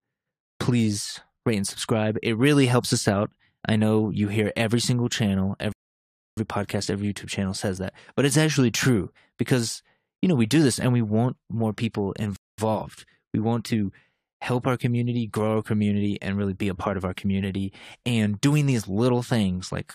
please rate and subscribe. It really helps us out. I know you hear every single channel, every podcast, every YouTube channel says that, but it's actually true because, you know, we do this and we want more people involved. We want to help our community, grow our community, and really be a part of our community. And doing these little things like